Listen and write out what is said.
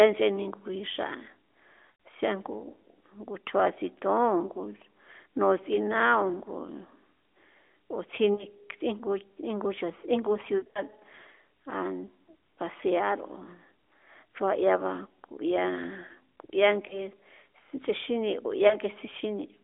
nche ningo ngui xraa sangu ng thua sithon ngu nu sinao o tsjini thingo ingu xa ingu ciudad a pasear o ruaya ba kuya kuyank'e sinche xeni kuya nk'e sixini